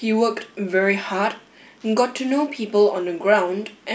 he worked very hard got to know people on the ground and